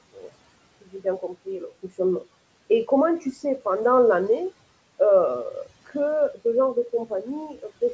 oh, si j'ai bien compris le fonctionnement. Et comment tu sais pendant l'année euh, que ce genre de compagnie fait